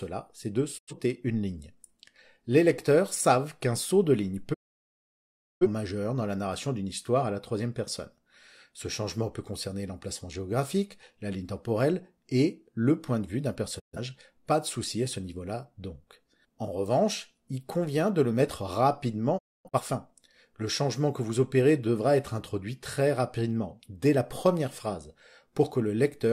cela, c'est de sauter une ligne. Les lecteurs savent qu'un saut de ligne peut majeur dans la narration d'une histoire à la troisième personne. Ce changement peut concerner l'emplacement géographique, la ligne temporelle, et le point de vue d'un personnage. Pas de souci à ce niveau-là donc. En revanche, il convient de le mettre rapidement au parfum. Le changement que vous opérez devra être introduit très rapidement, dès la première phrase, pour que le lecteur